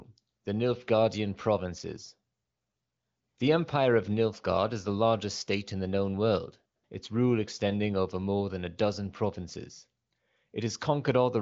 The Nilfgaardian Provinces. The Empire of Nilfgaard is the largest state in the known world, its rule extending over more than a dozen provinces. It has conquered all the